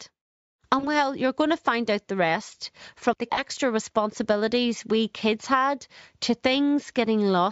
And well, you're going to find out the rest from the extra responsibilities we kids had to things getting lost